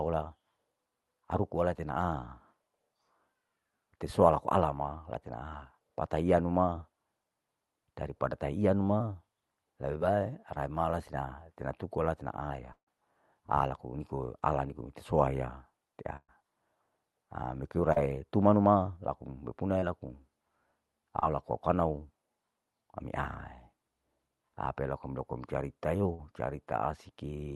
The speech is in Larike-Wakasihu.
laola, haruku wa tenaa, ite soa laku alama latenaa, patai iyanu ma dara pada tei iyanu ma, lebebaee rein ma lesina hae tilatuku latna aya, alaku niko ala niko mete soae mete soaya, amikeurae tumanuma laku mepuna laku, alaku au kanau ami ahae, apa lakumlakum carita yo carita asike